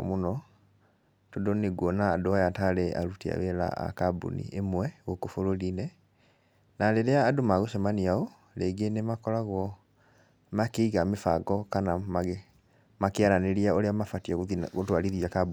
mũno, tondũ nĩ nguona andũ aya tarĩ aruti a wĩra a kambuni ĩmwe, gũkũ bũrũri-inĩ. Na rĩrĩa andũ magũcemania ũũ, rĩngĩ nĩ makoragwo makĩiga mĩbango kana makĩaranĩria ũrĩa mabatiĩ gũthi na gũtwarithia kambuni